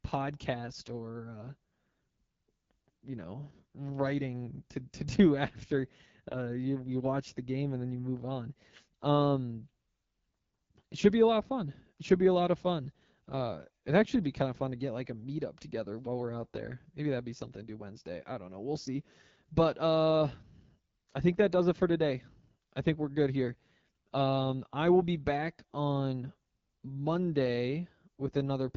podcast or uh, you know writing to, to do after uh, you you watch the game and then you move on. Um, it should be a lot of fun. It should be a lot of fun. Uh, it'd actually be kind of fun to get like a meetup together while we're out there. Maybe that'd be something to do Wednesday. I don't know. We'll see. But uh, I think that does it for today. I think we're good here. Um, I will be back on Monday with another